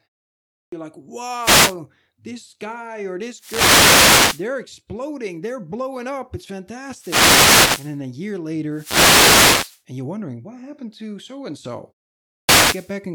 you're like, "Wow, this guy or this girl, they're exploding, they're blowing up. It's fantastic." And then a year later, crickets. And you're wondering, "What happened to so and so?" then you get back in